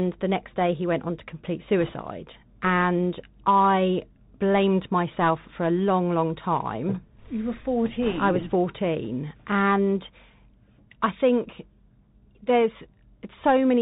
the next day, he went on to complete suicide. And I blamed myself for a long, long time. You were 14? I was 14. And I think there's it's so many